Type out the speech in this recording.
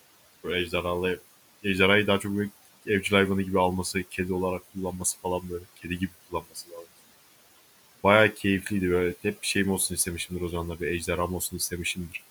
böyle ejderhalı ejderhayı daha çok böyle evcil hayvanı gibi alması, kedi olarak kullanması falan böyle. Kedi gibi kullanması daha doğrusu. Bayağı keyifliydi böyle. Hep bir şeyim olsun istemişimdir o zamanlar. Bir ejderham olsun istemişimdir.